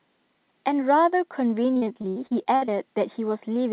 and rather conveniently he added that he was leaving